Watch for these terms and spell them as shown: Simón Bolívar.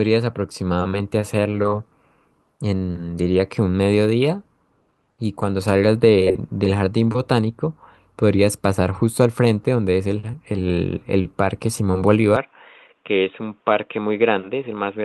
podrías aproximadamente hacerlo en, diría que un mediodía y cuando salgas de- del jardín botánico podrías pasar justo al frente donde es el, el el Parque Simón Bolívar, que es un parque muy grande, es el más grande